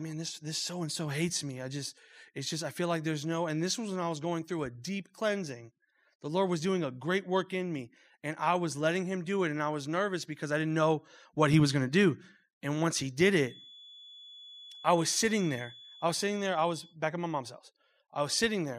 man, this this so and so hates me. I just it's just I feel like there's no and this was when I was going through a deep cleansing. The Lord was doing a great work in me, and I was letting Him do it, and I was nervous because I didn't know what He was going to do. And once He did it, I was sitting there. I was sitting there. I was back at my mom's house. I was sitting there,